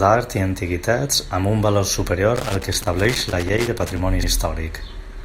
d'art i antiguitats amb un valor superior al que estableix la Llei del patrimoni històric.